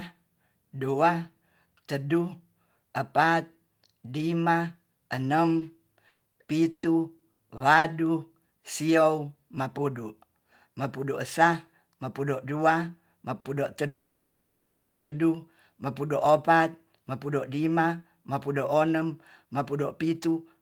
dua tedu epat dima enem pitu wadu sio mapudu, mapudu esa mapudu dua mapudu tedu mapude epat mapudo lima mapudu enem maputu pitu